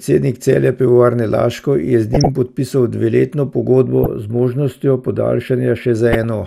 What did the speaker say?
predsednik Celja Pivovarne Laško, je z njim podpisal dveletno pogodbo, z možnostjo podaljšanja še za eno.